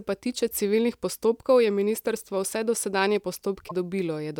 pa tiče civilnih postopkov, je ministrstvo vse dosedanje postopke dobilo, je